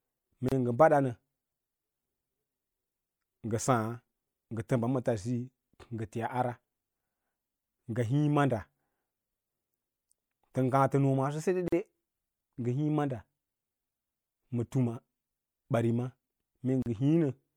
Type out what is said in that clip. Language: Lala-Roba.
mee ngə bada nə ngə saã ngə təm ba ma tasiyi ngə tis ara ngə híí mada tən kaã fə noo maaso sedede ngə híí mada ma tumabarima mee ngə híí nə